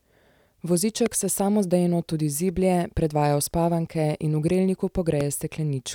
Voziček se samodejno tudi ziblje, predvaja uspavanke in v grelniku pogreje stekleničko.